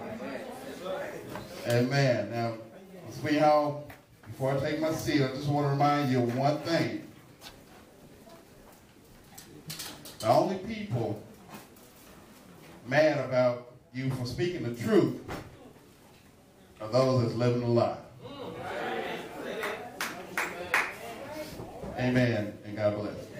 Amen. Now, sweetheart, before I take my seat, I just want to remind you of one thing. The only people mad about you for speaking the truth of those that's living a lie. Mm. Amen and God bless.